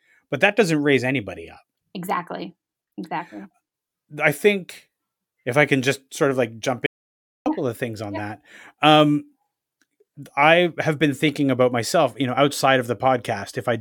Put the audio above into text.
but that doesn't raise anybody up. Exactly. Exactly. I think if I can just sort of like jump couple yeah. of things on yeah. that. Um, I have been thinking about myself, you know, outside of the podcast, if I